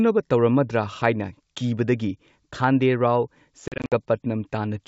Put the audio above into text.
ꯇꯧꯔꯝꯃꯗ꯭ꯔ ꯍꯥꯢꯅ ꯀꯤꯕꯗꯒꯤ, ꯈꯥꯟꯗꯦ ꯔꯥꯎ ꯁꯦꯔꯤꯡꯒꯄꯠꯅꯝ ꯇꯥꯟꯅ